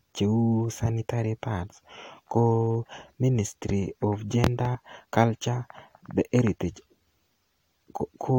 cheu sanitary pads ko ministry of Gender ,culture the heritage ko